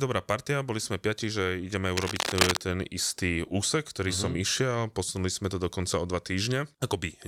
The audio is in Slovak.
dobrá partia, boli sme piati, že ideme urobiť ten, ten istý úsek, ktorý mm-hmm. som mhm. išiel, posunuli sme to dokonca o dva týždne, akoby